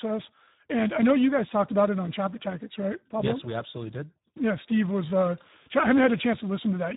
process. And I know you guys talked about it on Chapter Tactics, right? Pablo? Yes, we absolutely did. Yeah, Steve was. Uh, I haven't had a chance to listen to that